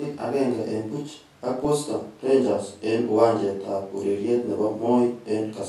agenge eng buch ak Posta Rangers eng uwanjet ab ureriet nebo Moin eng